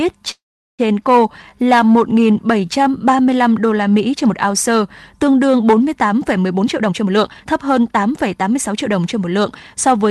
yết trên Kitco là 1.735 đô la Mỹ trên một ounce, tương đương 48,14 triệu đồng trên một lượng, thấp hơn 8,86 triệu đồng trên một lượng so với